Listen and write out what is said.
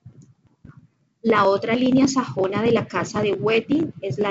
La otra línea sajona de la Casa de Wettin es la